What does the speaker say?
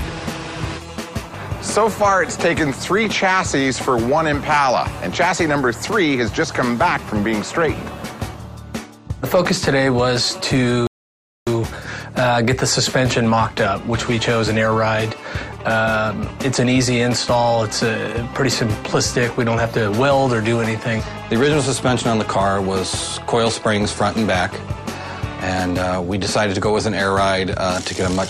So far, it's taken three chassis for one Impala, and chassis number three has just come back from being straightened. The focus today was to uh, get the suspension mocked up, which we chose an air ride. Um, it's an easy install. It's a, uh, pretty simplistic. We don't have to weld or do anything. The original suspension on the car was coil springs front and back, and uh, we decided to go with an air ride uh, to get a much